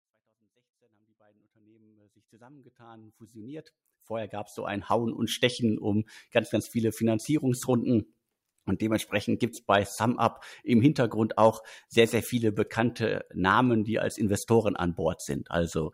2016 haben die beiden Unternehmen äh, sich zusammengetan, fusioniert. Vorher gab es so ein Hauen und Stechen um ganz, ganz viele Finanzierungsrunden. Und dementsprechend gibt's bei SumUp im Hintergrund auch sehr, sehr viele bekannte Namen, die als Investoren an Bord sind. Also